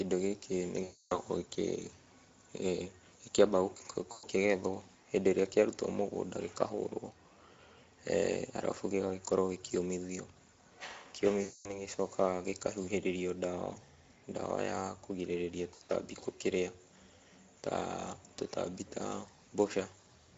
Kĩndũ gĩkĩ nĩ gĩkoragwo gĩkĩamba gũkĩgethwo, hĩndĩ ĩrĩa kĩarutwo mũgũnda gĩkahũrwo, arabu gĩgagĩkorwo gĩkĩũmithio. Kĩomithio nĩgĩcokaga gĩkahuhĩrĩrio ndawa, ndawa ya kũgirĩrĩria tũtambi gũkĩria. Tũtambi ta, mbũca.